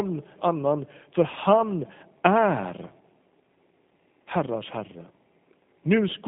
annan, för han är herrars herre. Nu